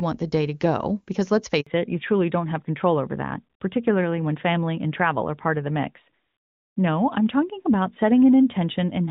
want the day to go, because let's face it, you truly don't have control over that, particularly when family and travel are part of the mix. No, I'm talking about setting an intention and